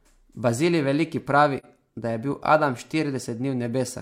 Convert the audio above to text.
Bazilij Veliki pravi, de je bil Adam štirideset dni v nebesah.